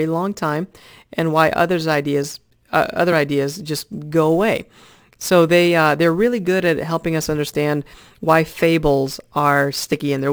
long time, and why others' ideas uh, other ideas just go away. So they uh, they're really good at helping us understand why fables are sticky and they're